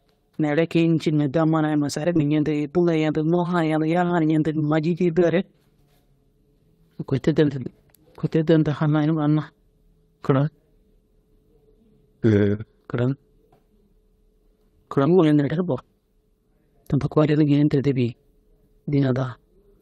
na neere kii nciŋa de amma naa- i masaarip ñentigii tûna ñentigii buŋaa ñentigii yaaŋaa ni ñentigi ma ji toore kurtidir ntirdi kurtidir ntu hanainum ron na kiran. Kiran kira nuŋore neere ru boru. Tinda koore ini geentirde bêyi Dînaa daa.